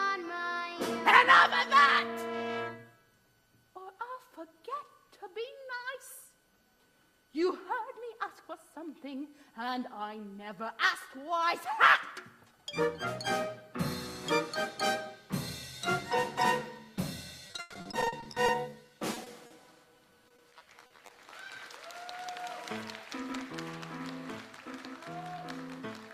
on my own. Enough of that! Or I'll forget to be nice. You heard me ask for something, and I never asked twice. Ha!